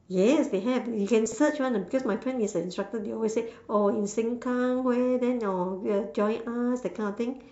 yes they have you can search [one] because my friend is an instructor they always say oh in sengkang where then orh will join us that kind of things